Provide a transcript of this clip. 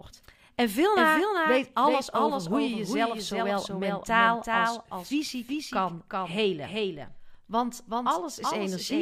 En Vilna weet alles over hoe je jezelf zowel mentaal als fysiek kan helen. Want alles is